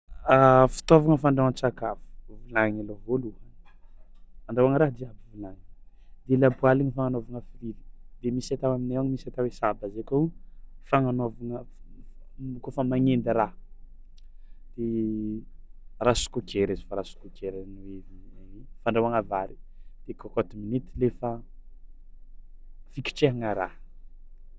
Fitaovagna fandrahoàn-tsakafo: vilagny alôha voalôhany andrahoana raha jiaby vilany de lapoaly ny fagnanaovagna friry de misy atao aminay ao misy atao hoe saba zay koa o fagnanaovagna f- f- mo- kaofa magnendy raha de race cooker izy fa race cooker zany fandrahoàgna vary de cocotte minute le fa- fikitrehagna raha.